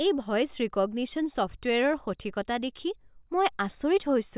এই voice recognition ছফ্টৱেৰৰ সঠিকতা দেখি মই আচৰিত হৈছোঁ।